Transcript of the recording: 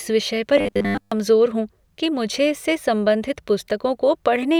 इस विषय पर इतना कमज़ोर हूँ कि मुझे इससे संबंधित पुस्तकों को पढ़ने